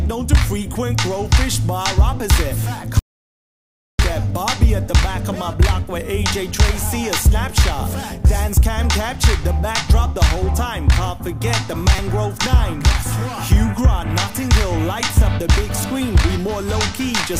known to frequent crowfish bar opposite. doorstep, Bobby at the back of my block where AJ Tracey a snapshot. Dance cam captured the backdrop the whole time. Can't forget the Mangrove Nine. Hugh Grant, Notting Hill lights up the big screen. We more low key, just